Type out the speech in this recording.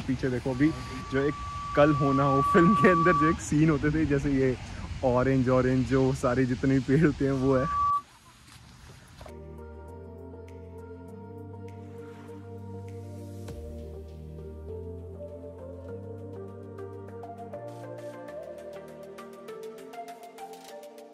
पीछे देखो अभी जो एक कल होना हो फिल्म के अंदर जो एक सीन होते थे जैसे ये ऑरेंज ऑरेंज जो सारे जितने पेड़ होते हैं वो है